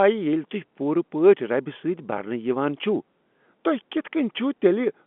۔ ییٚلہِ تُہۍ پوٗرٕ پٲٹھۍ ربہِ سٕتۍ برنہٕ یوان چھِو تُہۍ کِتھ کٕنۍ چِھو تیٚلہِ